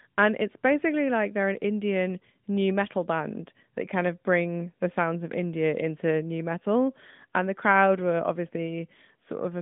and it's basically like they're an Indian new metal band that kind of bring the sounds of India into new metal. And the crowd were obviously sort of a